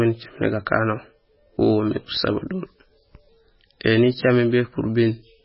nicaméné gakano wo woomé usabador; éni icaméné bé puur biin